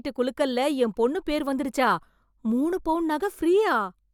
சீட்டு குலுக்கல்ல என் பொண்ணு பேர் வந்துடுச்சா, மூணு பவுன் நகை ஃப்ரீயா?